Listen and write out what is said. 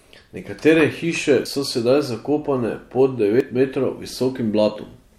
Nekatere hiše so sedaj zakopane pod devet metrov visokim blatom.